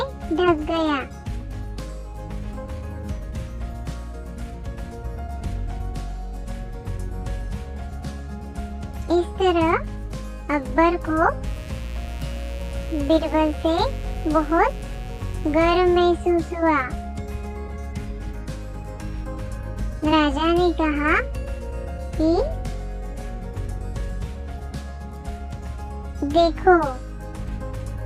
ढक गया इस तरह अकबर को बीरबल से बहुत गर्व महसूस हुआ राजा ने कहा कि देखो